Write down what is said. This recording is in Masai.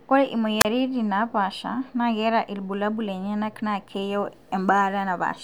oreimoyiaritin napaasha na keeta ilbulabul lenyana na keyieu embaata napashari.